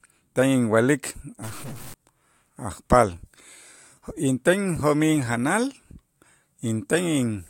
tan inwa'lik aj- ajpaal inten jo'mij injanal inten